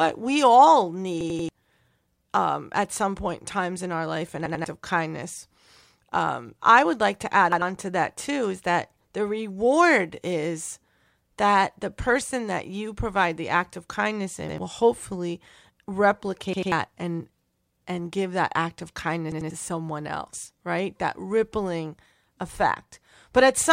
what? We all need um, at some point times in our life an act of kindness. Um, I would like to add on to that too is that the reward is that the person that you provide the act of kindness in will hopefully replicate that and and give that act of kindness to someone else, right? That rippling effect. But at